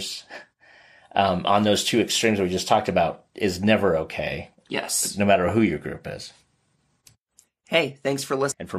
um, on those two extremes we just talked about is never okay. Yes. No matter who your group is. Hey, thanks for listening. And for